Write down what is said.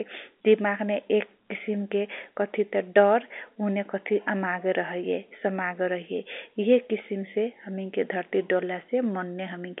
दिमाकने एक किसिमके डर उन्ने त अम्मागेल रहैए, सम्मागेल रहैए, एक किसिमसे हमीनके धर्ती डोल्लासे मनने हमीने